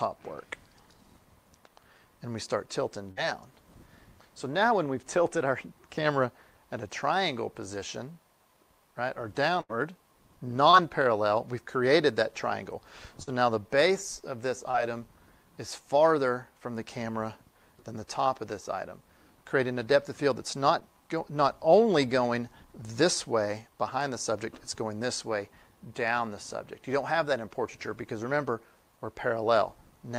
work and we start tilting down, so now when we've tilted our camera at a triangle position, right, or downward, non-parallel, we've created that triangle. So now the base of this item is farther from the camera than the top of this item, creating a depth of field that's not, not only going this way behind the subject, it's going this way down the subject. You don't have that in portraiture because remember, we're parallel. Now